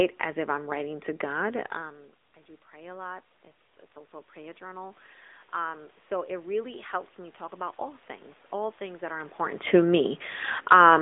as if I'm writing to God. Um, I do pray a lot. It's it's also a prayer journal. Um, so it really helps me talk about all things, all things that are important to me. Um,